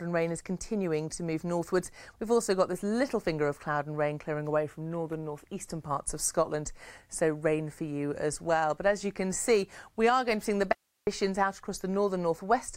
and rain is continuing to move northwards. We've also got this little finger of cloud and rain clearing away from northern, northeastern parts of Scotland, so rain for you as well. But as you can see, we are going to be seeing the best conditions out across the northern, northwestern